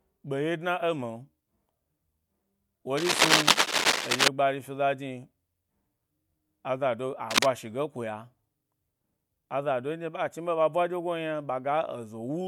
ɓe ye dna emi’o, wori snu gbari fi za jni, aza do a ɓwa shi ge e kuya, azado nɗye chni ɓe ɓa bwa ɗyen yna ɓaga ezo wu